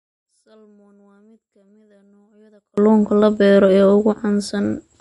Salmon waa mid ka mid ah noocyada kalluunka la beero ee ugu caansan.